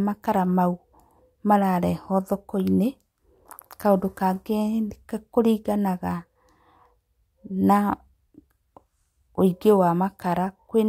makara mau mararehwo thoko-inĩ. Kaũndũ kangĩ nĩ kũringanaga na ũingĩ wa makara. Kwĩna